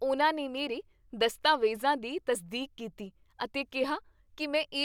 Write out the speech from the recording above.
ਉਨ੍ਹਾਂ ਨੇ ਮੇਰੇ ਦਸਤਾਵੇਜ਼ਾਂ ਦੀ ਤਸਦੀਕ ਕੀਤੀ ਅਤੇ ਕਿਹਾ ਕੀ ਮੈਂ